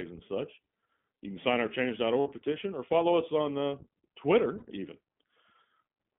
and such. You can sign our change.org petition or follow us on uh, Twitter, even.